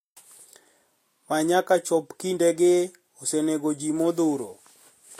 Ma nyaka chop kinde gi osenego ji modhuro